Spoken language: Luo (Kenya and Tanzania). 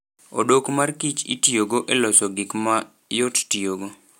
Odok mar Kich itiyogo e loso gik ma yot tiyogo.